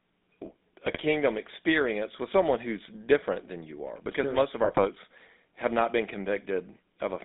a kingdom experience with someone who's different than you are, because sure. most of our folks have not been convicted of a